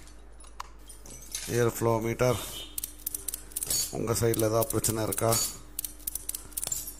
ஏர் flow metre உங்கள் சைடில் ஏதாவது பிரச்சனை இருக்கா